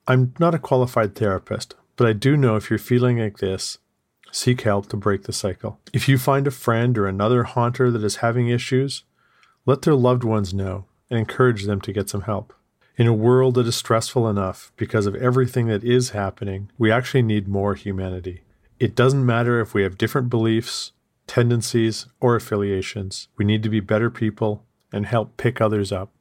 I'm not a qualified therapist, but I do know if you're feeling like this, seek help to break the cycle. If you find a friend or another haunter that is having issues, let their loved ones know and encourage them to get some help. In a world that is stressful enough because of everything that is happening, we actually need more humanity. It doesn't matter if we have different beliefs, tendencies, or affiliations. We need to be better people and help pick others up.